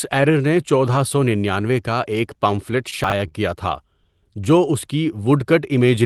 error نے چودہ سو ننانوے کا ایک پمفلٹ شائع کیا تھا، جو اس کی ووڈ کٹ امیجری